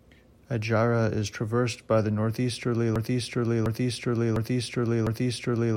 Adjara is traversed by the northeasterly